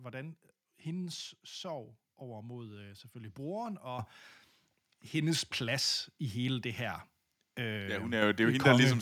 hvordan hendes sorg over mod øh, selvfølgelig broren, og hendes plads i hele det her. Øh, ja, hun er jo, det er jo hende, der ligesom